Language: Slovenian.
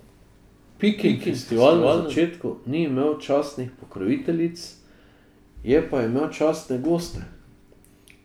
Pikin festival na začetku ni imel častnih pokroviteljic, je pa imel častne goste.